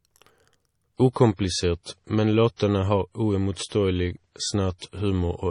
Ukomplisert, men låtene har uimotståelig snert, humor og